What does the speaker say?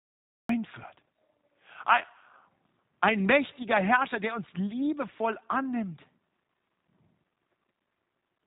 Freund wird. Ein, ein mächtiger Herrscher, der uns liebevoll annimmt.